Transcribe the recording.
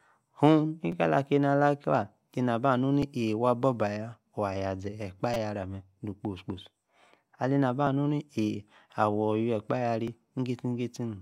huum. ni-kali-akpri, alaah kpa, na-ba nu-ni eeh waa, abor-ba-yaa, waa, yaa zi. Ekpaya-ri amme no-o kposi kposi alay-naa ba, nu-ni eeh, awor iwi ekpaya-ri, niyiti-gitie nom,